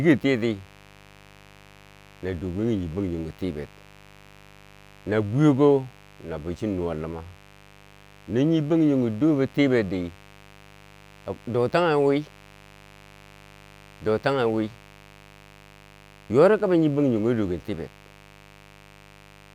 degetiye ti na dogen ki nyi bangjongo tiber, nob bwiyobwo na bo chi nuwa luma no nyi bangjongo do bo tiberdi, do taghe nwi do taghe nwi. yori kabo nyi bangjongo a dogen tiber,